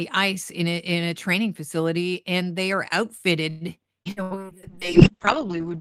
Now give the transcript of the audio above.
the ice in a, in a training facility, and they are outfitted in a way that they probably would